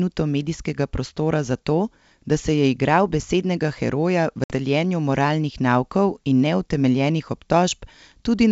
minuto medijskega prostora zato, da se je igral besednega heroja v deljenju moralnih naukov in neutemeljenih obtožb tudi